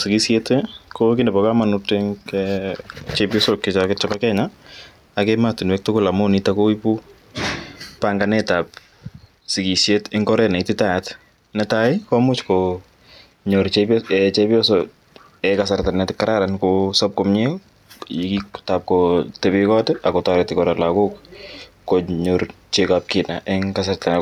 sikishet ko kiit nepa kamanut eng' chepyosok che choket chepa Kenya ak ematunwek tugul amu nitok ko ipu panganet ap sikishet eng' oret ne ititaat. Ne tai komuch konyor chepyosok kasrta ne kararan kosap komye, tap kotepe kot ak kotareti kora lagook konyor cheko ap kina eng' kasarta ne